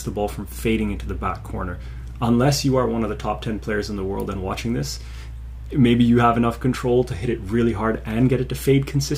the ball from fading into the back corner. Unless you are one of the top 10 players in the world and watching this, maybe you have enough control to hit it really hard and get it to fade